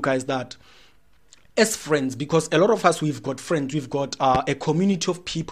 guys that as friends, because a lot of us, we've got friends, we've got uh, a community of people